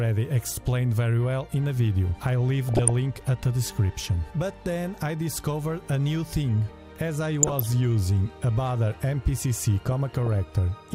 already explained very well in a video. I leave the link at the description. But then I discovered a new thing as I was using a Baader MPCC coma corrector